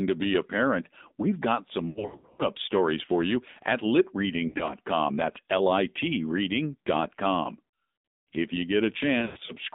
to be a parent, we've got some more grown-up stories for you at litreading.com. That's L-I-T reading.com. If you get a chance, subscribe